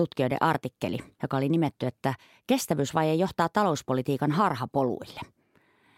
tutkijoiden artikkeli, joka oli nimetty, että kestävyysvaje johtaa talouspolitiikan harhapoluille.